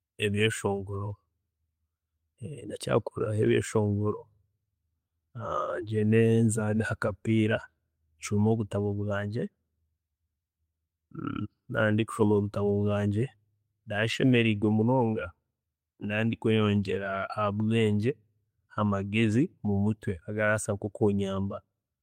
ebyeshongoro, ngyende nzaaneho akapiira, nshome obutabo bwaangye, naaba ndi kushoma obutabo bwangye ndaba nshemeriirwe munonga ndaba ndi kweyongyera ahabwengye, amagezi mumutwe agarabaasa nkokunyamba